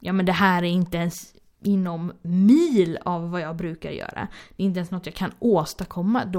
ja men det här är inte ens inom mil av vad jag brukar göra. Det är inte ens något jag kan åstadkomma. Då